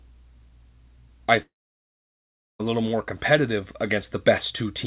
I little more competitive against the best two